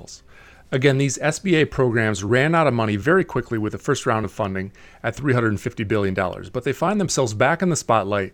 Again, these SBA programs ran out of money very quickly with the first round of funding at $350 billion, but they find themselves back in the spotlight